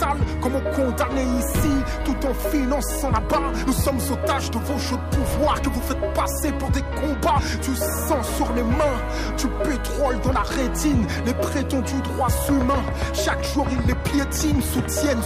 Comment condamner ici tout en finançant là-bas Nous sommes otages de vos jeux de pouvoir que vous faites passer pour des combats. Du sang sur les mains, du pétrole dans la rétine, les prétendus droits sûrs chaque jour, ils les piétinent, soutiennent